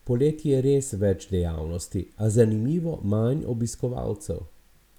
Poleti je res več dejavnosti, a zanimivo manj obiskovalcev.